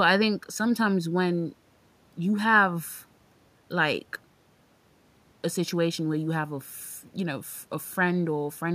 i think sometimes when you have like a situation where you have a f- you know f- a friend or friend